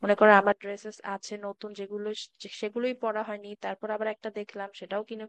মনে কর আমার ড্রেসেস আছে নতুন যেগুলো সে- সেগুলোই পরা হয়নি তারপর আবার একটা দেখলাম সেটাও কিনে